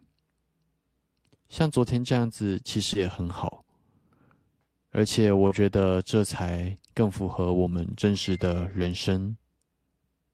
像昨天这样子，其实也很好。而且我觉得这才更符合我们真实的人生。